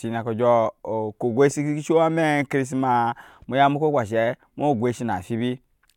ci na mu guyɔɔ ku goi si suku sho amɛk enkeri sima muya muku kpaa enshee mu soi si na amfibi